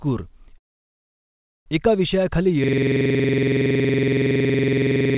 एका विषयाखाली